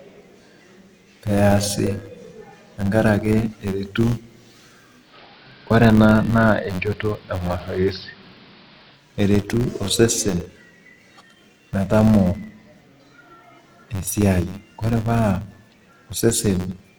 eesi tenkaraki itum, ore ena naa enchoto e masoesi, eretuni osesen, metamoo esiai. ore paa osesen